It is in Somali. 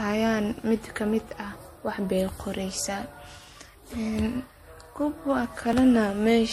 hayan mid ka mid ah wax baay qoreysa een kuwa kale na meesha